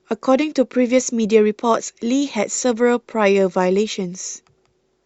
according to previous media reports Lee had several prior violations